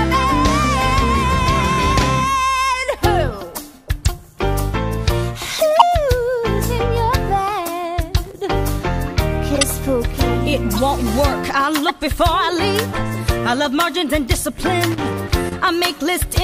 It won't work. I look before I leap. I love margins and discipline. I make lists